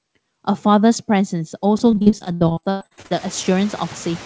a father's presence also gives a daughter the assurance of safety